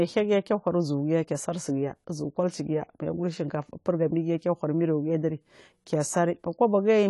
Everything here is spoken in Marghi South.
mayalugiya kehur uzugiya kisar sigiya uzu kucigiya mayagur shinkafa furgami giya haur mirugiya gan kesari tu kobo giya